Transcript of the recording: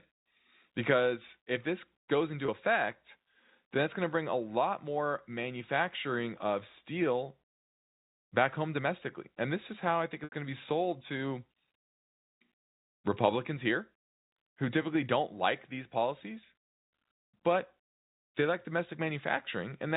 Because if this goes into effect, then that's going to bring a lot more manufacturing of steel back home domestically. And this is how I think going to be sold to Republicans here who typically don't like these policies, but they like domestic manufacturing. And